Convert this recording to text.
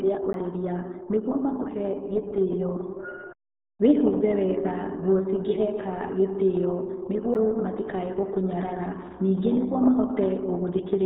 rĩrĩa ũramarĩria nĩguo makũhe gĩtĩo. Wĩhumbe wega nguo cingĩheka gĩtĩo, nĩguo andũ matikae gũkũnyarara, ningĩ nĩguo mahote gũgũthikĩrĩria